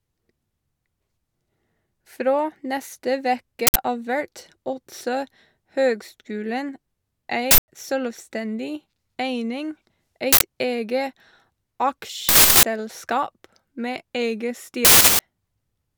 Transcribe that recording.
Frå neste veke av vert altså høgskulen ei sjølvstendig eining, eit eige aksjeselskap med eige styre.